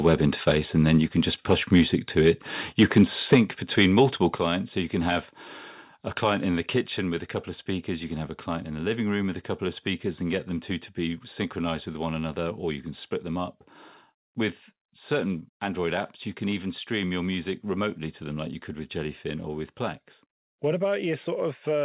web interface and then you can just push music to it. You can sync between multiple clients so you can have a client in the kitchen with a couple of speakers, you can have a client in the living room with a couple of speakers and get them two to be synchronized with one another or you can split them up. With certain Android apps, you can even stream your music remotely to them like you could with Jellyfin or with Plex. What about your sort of